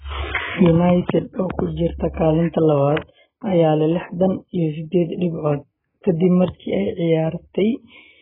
United oo ku jirta kaalinta labaad ayaa leh lixdan iyo sideed dhibcood kadib markii ay ciyaartay